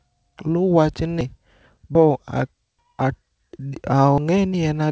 alu wachni bo ak ak ad ang'e ni en